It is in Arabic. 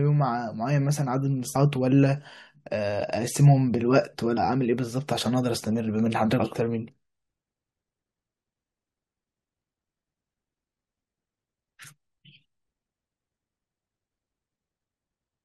يوم مع معين مثلا عدد من الصفحات ولا آه، اقسمهم بالوقت ولا اعمل ايه بالظبط عشان اقدر استمر بما ان حضرتك اكتر مني